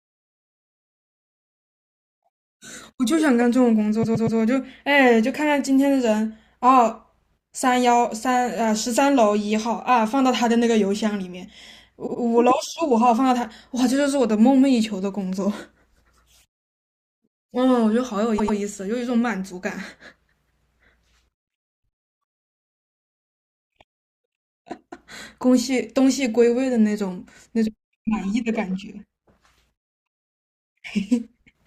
我就想干这种工作，就哎，就看看今天的人哦，三幺三呃十三楼一号啊，放到他的那个邮箱里面，五楼十五号放到他，哇，这就是我的梦寐以求的工作。嗯，我觉得好有意思，有一种满足感，东西东西归位的那种那种满意的感觉。